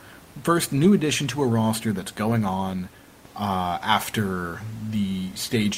first new addition to a roster that's going on uh, after the stage